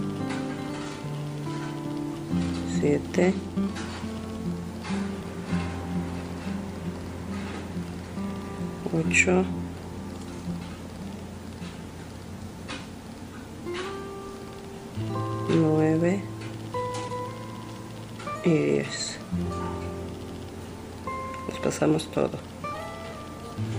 7, 9 y 10. Los pasamos todo.